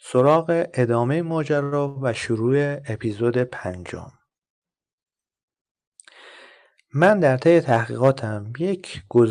سراغ ادامه ماجرا و شروع اپیزود پنجم من در طی تحقیقاتم یک